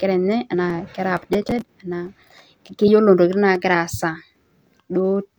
peeyiolou ntokiting naagira aasa